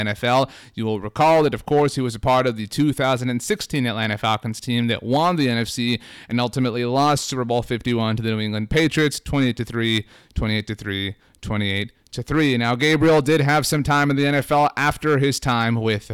NFL. You will recall that, of course, he was a part of the 2016 Atlanta Falcons team that won the NFC and ultimately lost Super Bowl 51 to the New England Patriots 28 3, 28 3, 28 to three. Now, Gabriel did have some time in the NFL after his time with the